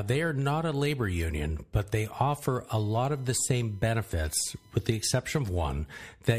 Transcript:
they are not a labor union, but they offer a lot of the same benefits, with the exception of one, that